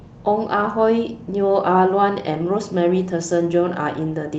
Ong Ah Hoi Neo Ah Luan and Rosemary Tessensohn Are in The